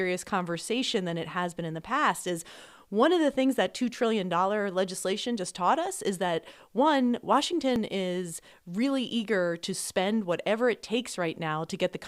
serious conversation than it has been in the past is one of the things that $2 trillion legislation just taught us is that one, Washington is really eager to spend whatever it takes right now to get the